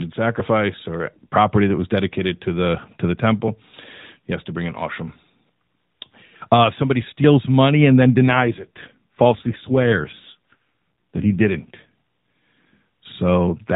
sacrifice, or property that was dedicated to the to the temple, he has to bring an asham. Uh, if somebody steals money and then denies it, falsely swears that he didn't. So